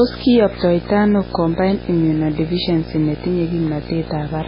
kiyoptoitano combined immunodeficiency netinye kimnotet ab barak?